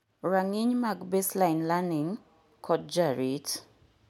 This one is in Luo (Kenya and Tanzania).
rang'iny mag baseline learning, kod jarit